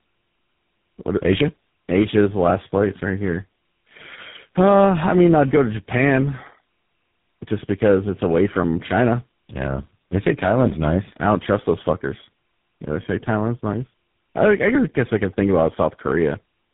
What Asia? Asia's last place right here. Uh, I mean, I'd go to Japan just because it's away from China. Yeah, they say Thailand's nice. I don't trust those fuckers. Yeah, they say Thailand's nice. I, I guess, I guess I could think about South Korea.